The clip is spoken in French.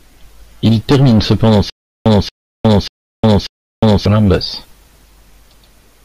Il termine cependant cette Columbus.